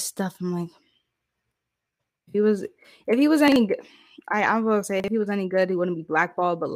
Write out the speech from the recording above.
stuff." I'm like, if he was, if he was any, I I will say if he was any good, he wouldn't be blackballed. But